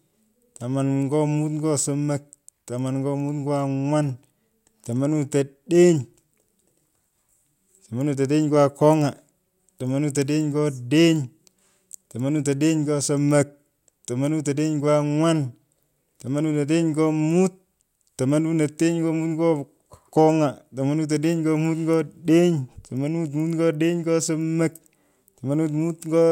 tamonutg odeny nyo akony’a. tamnut odeny ngo odeny. tamanut odeny nya somok. tamanut odeny nyo anywan tamanut odeny nyo mut. tumanut ateny nyo mut nyo akong’a. tamunui odeny nyo mut nya odeny. tamanut odeny nyo mut nyo somok. tamanut odeny nyo